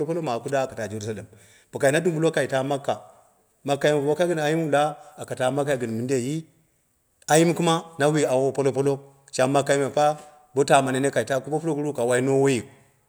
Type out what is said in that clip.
popopolok ma awo kɨda aka taa jerusalem. bo kai na dumbulo kai taa mak ka, makkai me bo wokai gɨn ayimmu lawa, aka taa mak kai gɨn mɨn deiyi, ayim kɨma na wui awowo polopolok, shai makkai pa bo tama nene ki ta kambe puroguru ka wai noweyik,